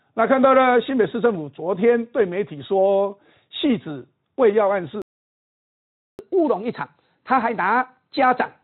那看到了新北市政府昨天对媒体说，戏子为要案是乌龙一场，他还拿家长